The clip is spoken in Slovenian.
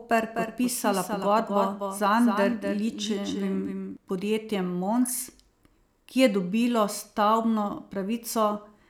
Koper podpisala pogodbo z Anderličevim podjetjem Mons, ki je dobilo stavbno pravico